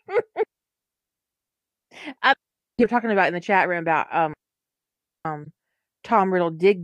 um, are talking about in the chat room about um, um, Tom Riddle did